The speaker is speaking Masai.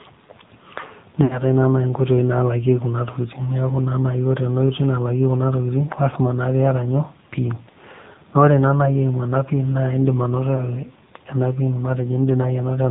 neetai naaji inkoitoi naalakieki kuna tokitin neeku naa naji ore enaoiroi lalakieki kuna tokitin naa lazima piata nyoo pin naa ore naaji eimu ena pin naa indiim anoto ena